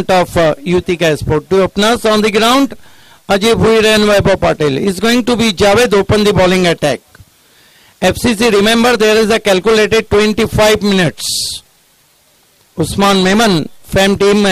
of कॅ sport two openers on the ground Ajay Bhuir and Vaibhav Patil is going to be Javed open the bowling attack F C C remember there is a calculated twenty five minutes Usman Memon fam team